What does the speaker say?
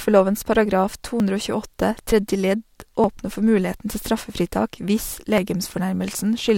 Straffelovens paragraf 228, 3.ledd åpner for muligheten til straffefritak hvis legemsfornærmelsen